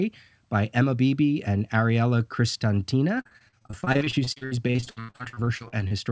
by Emma Beeby and Ariela Kristantina, a five issue series based on the controversial and